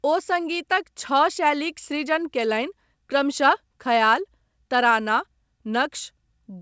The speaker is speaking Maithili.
ओ सङ्गीतक छह शैलीक सृजन कयलनि क्रमशः ख्याल, तराना, नक्श,